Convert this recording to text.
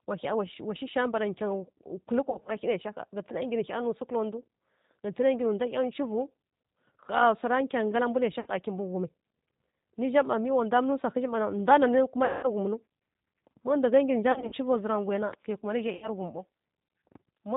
wa shǝ shǝ mbara kǝyǝngǝ kulǝ kwa wura hyi nǝshgha ghǝtǝn nyi nyi nda hyi cuvǝ hya swara kǝyangǝ gala mbwa gha mɓǝ ghum nǝ za ma mǝ wa nda mǝl swa ghǝzǝ ma nda nǝnǝ kuma ˈyaraghum nu ma nda gha gyǝ cuva zǝra gwǝyǝ nǝ kǝ kumanǝ jim kǝla ˈyaraghum mbaw ma